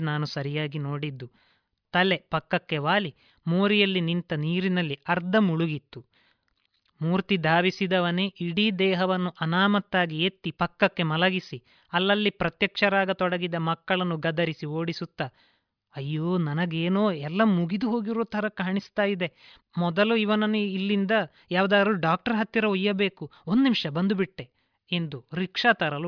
ನಾನು ಸರಿಯಾಗಿ ನೋಡಿದ್ದು ತಲೆ ಪಕ್ಕಕ್ಕೆ ವಾಲಿ ಮೋರಿಯಲ್ಲಿ ನಿಂತ ನೀರಿನಲ್ಲಿ ಅರ್ಧ ಮುಳುಗಿತ್ತು ಮೂರ್ತಿ ಧಾವಿಸಿದವನೇ ಇಡೀ ದೇಹವನ್ನು ಅನಾಮತ್ತಾಗಿ ಎತ್ತಿ ಪಕ್ಕಕ್ಕೆ ಮಲಗಿಸಿ ಅಲ್ಲಲ್ಲಿ ಪ್ರತ್ಯಕ್ಷರಾಗತೊಡಗಿದ ಮಕ್ಕಳನ್ನು ಗದರಿಸಿ ಓಡಿಸುತ್ತಾ ಅಯ್ಯೋ ನನಗೇನೋ ಎಲ್ಲ ಮುಗಿದು ಹೋಗಿರೋ ಥರ ಕಾಣಿಸ್ತಾ ಇದೆ ಮೊದಲು ಇವನನ್ನು ಇಲ್ಲಿಂದ ಯಾವುದಾದ್ರೂ ಡಾಕ್ಟರ್ ಹತ್ತಿರ ಒಯ್ಯಬೇಕು ಒಂದು ನಿಮಿಷ ಬಂದುಬಿಟ್ಟೆ ಎಂದು ರಿಕ್ಷಾ ತರಲು